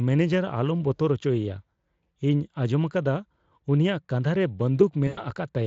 Manager ᱟᱞᱚᱢ ᱵᱚᱛᱚᱨ ᱚᱪᱚᱭᱮᱭᱟ ᱾ ᱤᱧ ᱟᱸᱡᱚᱢᱟᱠᱟᱫᱟ ᱩᱱᱤᱭᱟᱜ ᱠᱟᱸᱫᱷᱟᱨᱮ ᱵᱟᱹᱫᱩᱠ ᱢᱮᱱᱟᱜ ᱟᱠᱟᱫ ᱛᱟᱭᱟ